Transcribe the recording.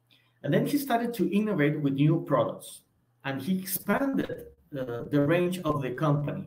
And then he started to innovate with new products, and he expanded uh, the range of the company,